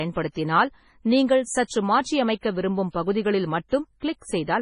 பயன்படுத்தினால் நீங்கள் சற்று மாற்றியமைக்க விரும்பும் பகுதிகளில் மட்டும் கிளிக் செய்தால்